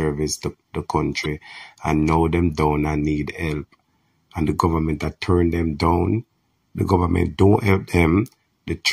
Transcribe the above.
service to the country and now them down and need help. And the government that turned them down, the government don't help them. The